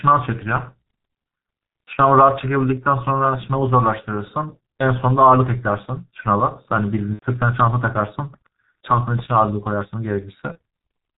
şınav çekeceğim. Şınavı rahat çekebildikten sonra şınavı zorlaştırırsın. En sonunda ağırlık eklersin şınava. Yani bildiğin sırtına çanta takarsın. Çantanın içine ağırlık koyarsın gerekirse.